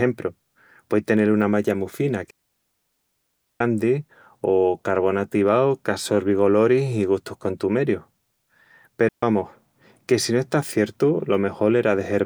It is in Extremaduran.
exempru, puei tenel una malla mu fina grandis o carvón ativau qu'assorvi goloris i gustus contumerius. Peru, amus, que si no estás ciertu lo mejol era de hervel